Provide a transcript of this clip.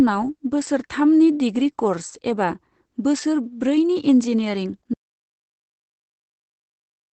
उनाव बोसोर थामनि डिग्री क'र्स एबा बोसोर ब्रैनि इन्जिनियरिं